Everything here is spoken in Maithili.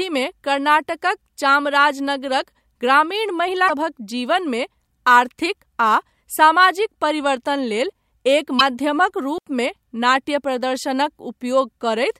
अवधिमे कर्नाटकक चामराजनगरक ग्रामीण महिला सभक जीवनमे आर्थिक आ सामाजिक परिवर्तन लेल एक माध्यमक रूपमे नाट्य प्रदर्शनक उपयोग करैत